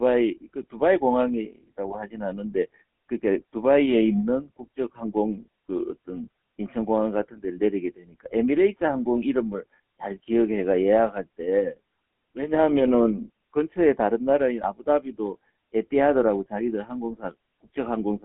두바이 그 두바이 공항이라고 하진 않은데 그게 두바이에 있는 국적 항공 그 어떤 인천공항 같은 데를 내리게 되니까 에미레이트 항공 이름을 잘 기억해가 예약할 때 왜냐하면은 근처에 다른 나라인 아부다비도 에티하드라고 자기들 항공사 국적 항공사가